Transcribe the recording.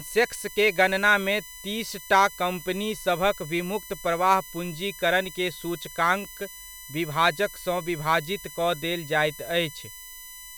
सेन्सेक्स के गणनामे तीसटा कम्पनीसभक विमुक्त प्रवाह पूञ्जीकरण के सूचकांक विभाजक सँ विभाजित कऽ देल जाइत अछि।